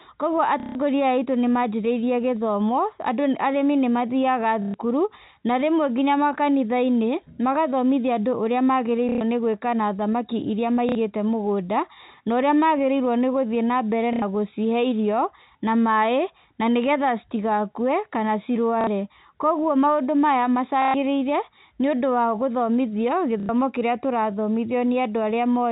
Kũguo atongoria aya aitũ nĩ manjĩrĩirie gĩthomo andũ arĩmi nĩ mathiaga thukuru, na rĩmwe ngina makanitha-inĩ magathomithia andũ ũrĩa magĩrĩirwo nĩ gwĩka na thamaki irĩa maigĩte mũgũnda, na ũrĩa magĩrĩirwo nĩ gũthiĩ na mbere gũcihe irio, na maĩ, na nĩ getha citigakue kana cirware. Kũguo maũndũ maya macangĩrĩirie nĩ ũndũ wa gũthomithio gĩthomo kĩrĩa tũrathomithio nĩ andũ arĩa moĩ